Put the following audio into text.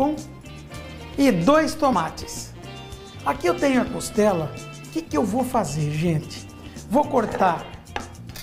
e dois tomates. Aqui eu tenho a costela. O que, que eu vou fazer, gente? Vou cortar